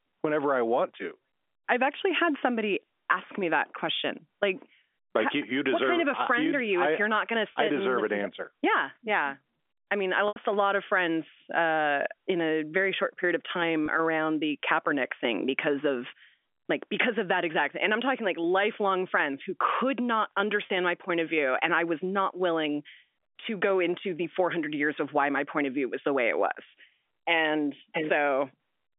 whenever I want to?" I've actually had somebody ask me that question, like like you, you deserve. What kind of a friend uh, are you if I, you're not going to sit? I deserve an answer. To, yeah, yeah. I mean, I lost a lot of friends uh, in a very short period of time around the Kaepernick thing because of like because of that exact thing. And I'm talking like lifelong friends who could not understand my point of view, and I was not willing to go into the 400 years of why my point of view was the way it was. And so,